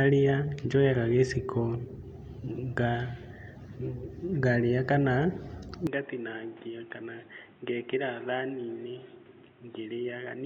harĩa njoyaga gĩciko ngarĩa kana ngatinangia kana ngekĩra thani-inĩ ngĩrĩaga.